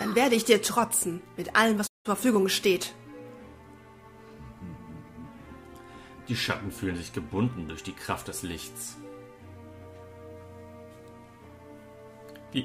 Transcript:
dann werde ich dir trotzen mit allem, was zur Verfügung steht. Die Schatten fühlen sich gebunden durch die Kraft des Lichts. Wie